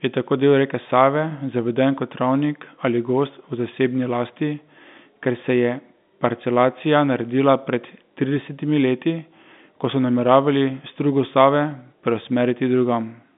je tako del reke Save zaveden kot travnik ali gozd v zasebni lasti, ker se je parcelacija naredila pred tridesetimi leti, ko so nameravali strugo Save preusmeriti drugam.